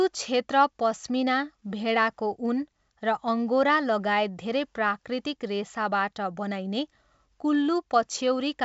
क्षेत्र पस्मिना, भेडाको ऊन र अङ्गोरालगायत धेरै प्राकृतिक रेसाबाट बनाइने कुल्लू पछ्यौरीका